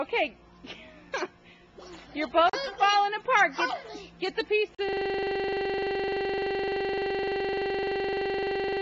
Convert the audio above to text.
Okay. Your are both falling apart. Get, get the pieces.